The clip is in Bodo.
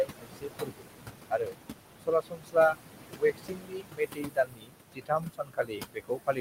मोनसे फोरबो आरो सरासनस्रा वेकचिंगनि मैतेई दाननि 13 सानखालि बेखौ फालिनाय